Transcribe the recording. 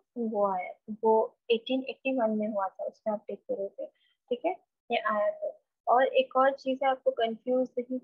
वो आया वो 1881 में हुआ था उसमें आप देख थे ठीक है ये आया था और एक और चीज है आपको कंफ्यूज नहीं